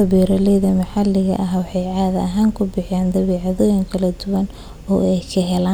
beeralayda maxaliga ahi waxay caadi ahaan ku bixiyaan badeecooyin kala duwan oo ay ka helaan